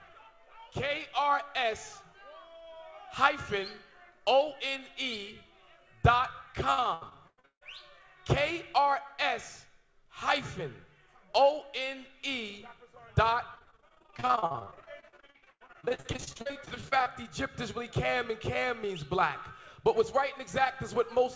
KRS hyphen O N E dot com. K R S hyphen O N E dot com. Let's get straight to the fact Egypt is really Cam and Cam means black. But what's right and exact is what most